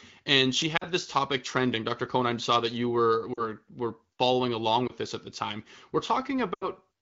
and she had this topic trending. Dr. Cohen, I saw that you were were were following along with this at the time. We're talking about